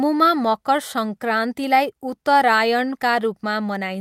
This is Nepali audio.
जम्मूमा मकर सङ्क्रान्तिलाई 'उत्तरायण' का रूपमा मनाइन्छ।